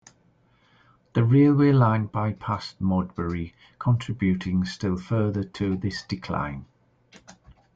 The railway line bypassed Modbury, contributing still further to this decline.